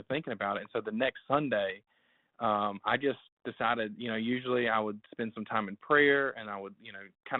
thinking about it, and so the next Sunday um, I just decided, you know, usually I would spend some time in prayer and I would, you know, kind